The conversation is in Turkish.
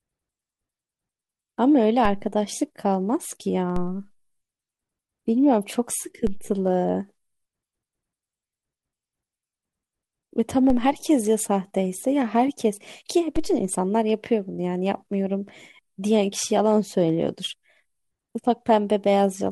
Ama öyle arkadaşlık kalmaz ki ya. Bilmiyorum çok sıkıntılı. Ve tamam herkes ya sahteyse ya herkes ki bütün insanlar yapıyor bunu yani yapmıyorum diyen kişi yalan söylüyordur. Ufak pembe beyaz